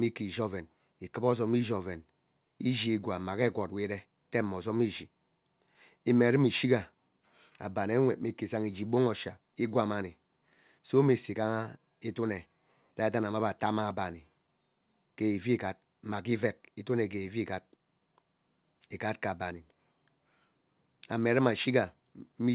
ebe shime idaiha etoveme ike ishioren, ikwa ozom ishi oven ishi igwaa mma gee egwood ike iree ke me gee ozom ishi imerume ishiga abaniwe me ike izgha gee igbonhi osha igwa mani so imisno igha iduene edaidama abe atame abani gee evivei igat mma gee iveg iduene gee evivei igat mma gee iveg iduene gee evivei igat igat ke abani ame ruma ashiga me